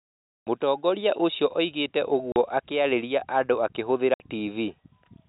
Mũtongoria ũcio oigire ũguo akĩarĩria andũ akĩhũthĩra TV.